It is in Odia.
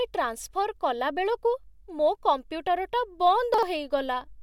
ଟ୍ରାନ୍ସଫର୍ କଲା ବେଳକୁ ମୋ' କମ୍ପ୍ୟୁଟରଟା ବନ୍ଦ ହେଇଗଲା